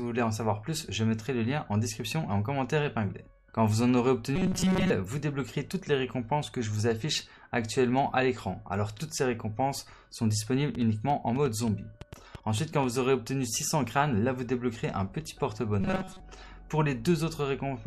vous voulez en savoir plus, je mettrai le lien en description et en commentaire épinglé. Quand vous en aurez obtenu 10 000, vous débloquerez toutes les récompenses que je vous affiche actuellement à l'écran. Alors toutes ces récompenses sont disponibles uniquement en mode zombie. Ensuite, quand vous aurez obtenu 600 crânes, là vous débloquerez un petit porte-bonheur. Pour les deux autres récompenses,